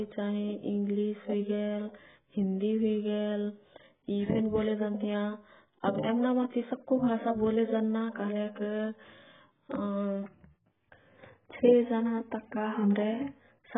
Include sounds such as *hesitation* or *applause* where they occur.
चाहिँ इंग्लिस हुइगेल, हिन्दी हुइगेल यी फेन बोले जन्तियाँ। अब येम्ना मह्ती सक्कु भाषा बोले जन्ना कह्लेक *hesitation* ६ जना तक्का हमरे